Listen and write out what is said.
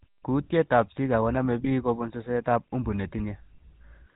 Kutietab Zika konome biik kobunn susetab umbu netinye.